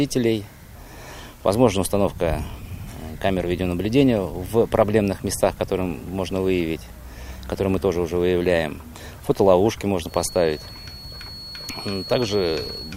водителей, возможно установка э, камер видеонаблюдения в проблемных местах, которые можно выявить, которые мы тоже уже выявляем. Фотоловушки можно поставить. Также,